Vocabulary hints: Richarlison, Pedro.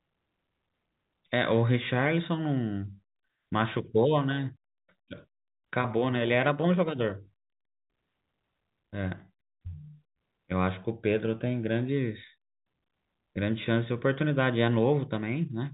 é, o Richarlison não machucou, né? Acabou, né? Ele era bom jogador. É, eu acho que o Pedro tem grandes Grande chance e oportunidade. É novo também, né?